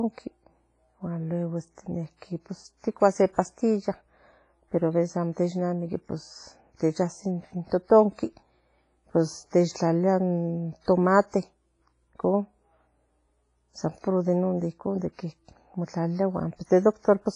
toto qui pues ticua sepastilla pero ves a te checasi in toto qui pues tlalilia in tomate icon san puedo de non motlalilia se doctor pues